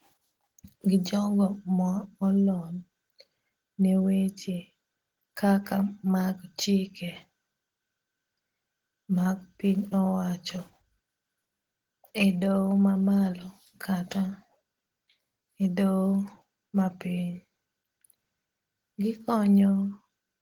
gi jogo molony ne weche kaka mag chike mag piny owacho e doho mamalo kata e doho mapiny. Gikonyo